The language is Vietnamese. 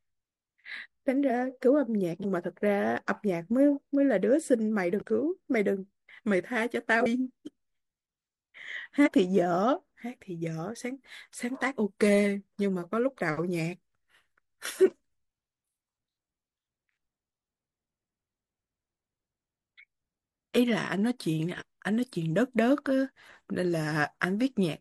tính ra cứu âm nhạc nhưng mà thật ra âm nhạc mới mới là đứa xinh mày đừng cứu mày đừng mày tha cho tao đi hát thì dở hát thì dở sáng sáng tác ok nhưng mà có lúc đạo nhạc ý là anh nói chuyện anh nói chuyện đớt đớt á nên là anh viết nhạc